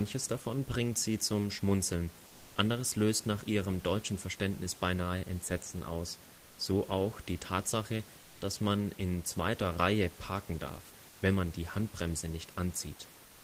Manches davon bringt sie zum Schmunzeln, anderes löst nach ihrem deutschen Verständnis beinahe Entsetzen aus, so auch die Tatsache, dass man in zweiter Reihe parken darf – wenn man die Handbremse nicht anzieht.